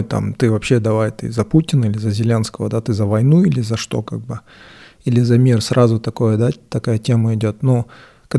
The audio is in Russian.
там, ты вообще давай, ты за Путина или за Зеленского, да, ты за войну или за что, как бы, или за мир, сразу такое, да, такая тема идет, но ну, когда